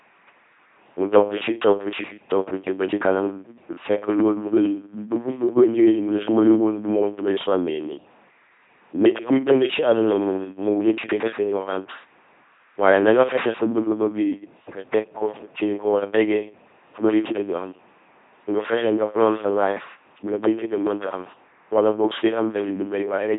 mu topp ci topp ci ba ci kanam fekk loolu du koy duhu lu koy jariñ mu ni su ma yëgoon duma hut luy sonnee nii. Nit kuy dund ci àdduna moom mook réccute kese ñoo ànd waaye na nga fexe sa bëgg-bëgg yi nga teg ko ci niŋ ko war a tegee ba réccute du am, nga fexe nga plan sa life ngir réccute menta am walla boog suy am du bëri. Waaye réccu